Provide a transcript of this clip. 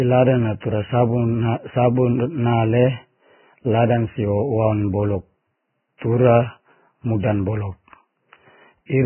ladan tura sabun sabun na le ladan si wawaun boluk tura mudan boluk.